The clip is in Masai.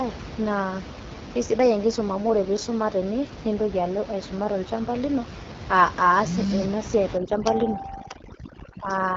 bae naa isidai enkisuma amu ore tenisuma tene nintoki alo aisuma tolchamba lino .